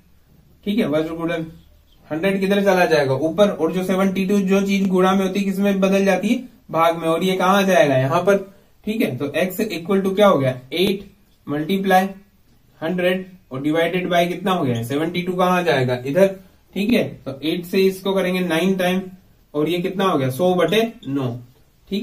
ठीक है वज्रगुणन हंड्रेड किधर चला जाएगा ऊपर और जो सेवनटी टू जो चीज गुणा में होती है किसमें बदल जाती है भाग में और ये कहा जाएगा यहाँ पर ठीक है तो एक्स इक्वल टू क्या हो गया एट मल्टीप्लाई हंड्रेड और डिवाइडेड बाय कितना हो गया सेवनटी टू कहा जाएगा इधर ठीक है तो एट से इसको करेंगे नाइन टाइम और ये कितना हो गया सो बटे नो ठीक